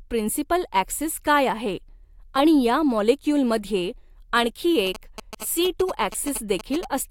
principal axis काय आहे आणि या मॉलेक्युलमध्ये आणखी एक सी टू ॲक्सिस देखील